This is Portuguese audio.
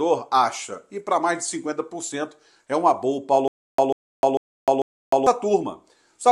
acha. E para mais de 50% é uma boa o Paulo essa turma. Sabe